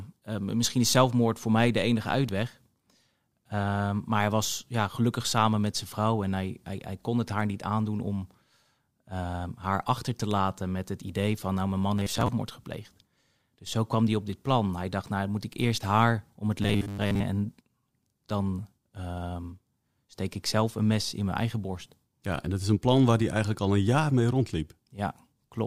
ehm, misschien is zelfmoord voor mij de enige uitweg. Ehm, maar hij was ja, gelukkig samen met zijn vrouw en hij, hij, hij kon het haar niet aandoen om ehm, haar achter te laten met het idee van, nou mijn man heeft zelfmoord gepleegd. Dus zo kwam hij op dit plan. Hij dacht, nou moet ik eerst haar om het leven brengen en dan steek ik zelf een mes in mijn eigen borst. Ja, en dat is een plan waar hij eigenlijk al een jaar mee rondliep. Ja,